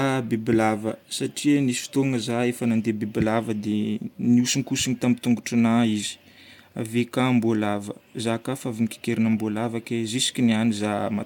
bibilava satria nisy fotoagna za efa nandia bibilava dia nihosonkosogno tamin'ny tongotry nahy izy. Ave ka amboalava. Za koa efa avy nokaikerin'amboalava ke jusque niany za